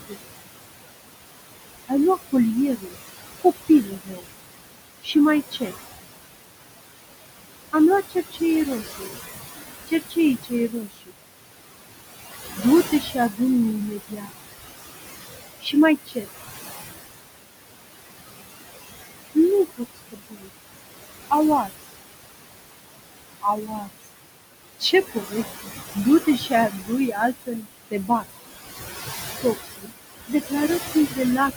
gât – ai luat colierul, copil rău. Și mai ce? Am luat cerceii rosei, cerceii cei roșii. Du-te și adumi imediat. Și mai ce? Nu pot, stăpână. Au ars. Au ars. Ce poveste! Du-te și adui, altfel te bat. Topsy declară printre lacrimi